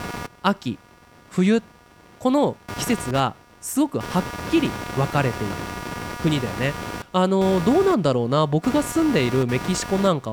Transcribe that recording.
秋冬この季節がすごくはっきり分かれている国だよねあのどうなんだろうな僕が住んでいるメキシコなんか